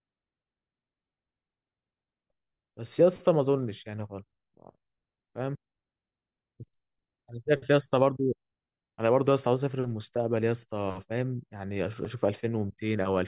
بس يا اسطى ما أظنش يعني خالص فاهم أنا شايف يا اسطى برضو أنا برضو يا اسطى عاوز أسافر المستقبل يا اسطى فاهم يعني أش- أشوف 2200 أو